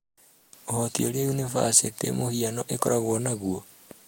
ũhoti uria yunibacĩtĩ mũhiano ĩkoragwo naguo?